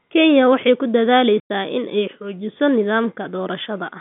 Kenya waxa ay ku dadaalaysaa in ay xoojiso nidaamka doorashada.